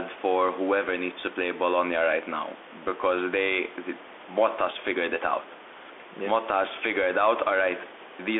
for whoever needs to play Bologna right now because they, they Motta's figured it out. Yeah. Motta's figured out. All right, these